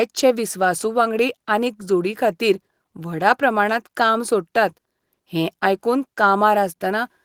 बरेचशे विस्वासु वांगडी आनीक जोडीखातीर व्हडा प्रमाणांत काम सोडटात हें आयकून कामार आसतना